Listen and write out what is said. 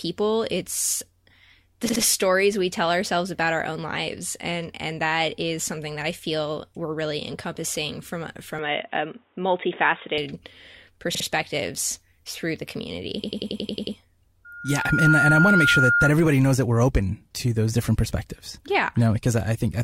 people it's the stories we tell ourselves about our own lives and and that is something that I feel we're really encompassing from a, from a, a multifaceted perspectives through the community. Yeah, and and I want to make sure that, that everybody knows that we're open to those different perspectives. Yeah, you no, know, because I think I